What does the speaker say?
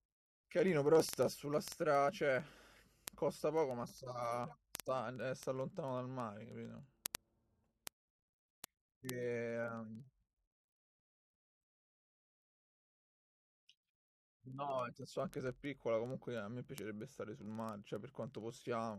Carino, però sta sulla strada, cioè, costa poco, ma sta, sta, eh, sta lontano dal mare, capito? E, ehm, No, nel senso anche se è piccola, comunque a me piacerebbe stare sul mare, cioè per quanto possiamo,